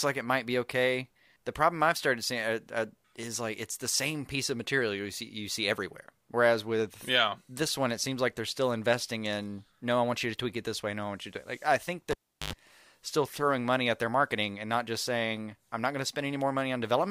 like it might be okay the problem I've started seeing uh, uh, is like it's the same piece of material you see you see everywhere Whereas with yeah. this one, it seems like they're still investing in. No, I want you to tweak it this way. No, I want you to like. I think still throwing money at their marketing and not just saying, I'm not going to spend any more money on development,